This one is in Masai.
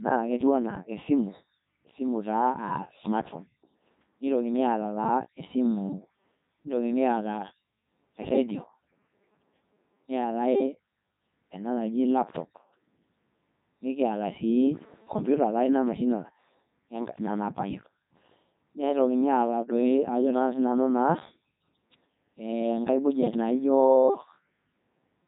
naa ketiu anaa esimu, esimu taa aa smartphone, nitokini aata taa esimu, nitokini aata eredio, neetae ena naji laptop, nikiata sii computer taa ina enoshi nanapayu. Nitokini aata doi ajo naa sinanu naa enkae bujet naijo